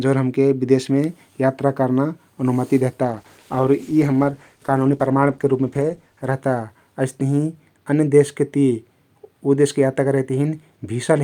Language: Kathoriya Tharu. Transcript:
जउन हमके विदेशमे यात्रा कर्ना अनुमती देहता आउर यी हम्मर कानुनी प्रमाणके रुपमे फे रहता । अइस्तहिं अन्य देशके ति उ देशके यात्रा करक तहिन भिसा